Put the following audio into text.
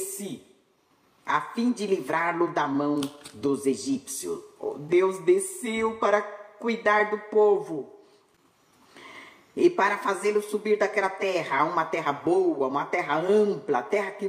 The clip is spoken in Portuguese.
desci, a fim de livrá-lo da mão dos egípcios. Oh, Deus desceu para cuidar do povo e para fazê-lo subir daquela terra a uma terra boa, uma terra ampla, terra que